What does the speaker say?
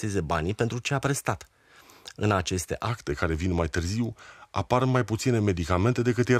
banii pentru ce a prestat. În aceste acte, care vin mai târziu, apar mai puține medicamente decât erau